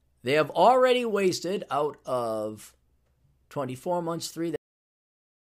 They have already wasted out of 24 months 3,